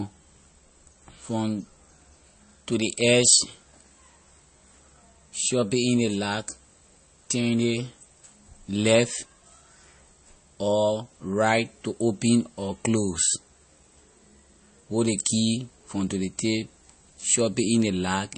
from to ley edge shove it in the lock turn it left or right to open or close hold ley key from to ley tail shove it in the lock